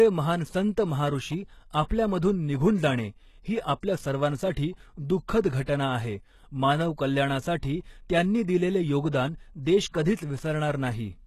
महान संत महाऋषि आपल्या मधून निघून जाणे ही आपल्या सर्वांसाठी दुःखद घटना आहे, मानव कल्याणासाठी त्यांनी दिलेले योगदान देश कधीच विसरणार नाही.